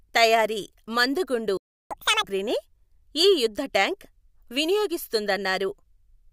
తయారీ మందుగుండు సామగ్రినే ఈ యుద్ధట్యాంకు వినియోగిస్తుందన్నారు.